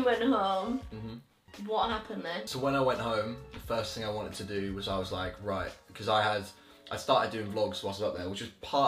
went home. Mm -hmm. What happened then? So when I went home, the first thing I wanted to do was I was like, right, because I had I started doing vlogs whilst I was up there, which was part